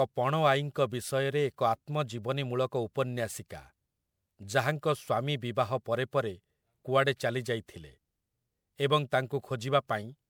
ପଣଆଈଙ୍କ ବିଷୟରେ ଏକ ଆତ୍ମଜୀବନୀମୂଳକ ଉପନ୍ୟାସିକା, ଯାହାଙ୍କ ସ୍ୱାମୀ ବିବାହ ପରେପରେ କୁଆଡ଼େ ଚାଲିଯାଇଥିଲେ ଏବଂ ତାଙ୍କୁ ଖୋଜିବା ପାଇଁ